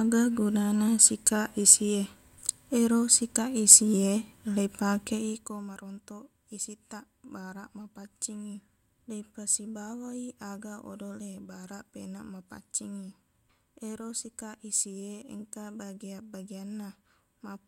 Aga gunana sikaq isi e ero sikaq isi e leipakei ko marontoq isittaq baraq mapaccingngi leipasibawai aga odol e baraq penaq mapaccingngi ero sikaq isi e engka bagiaq-bagianna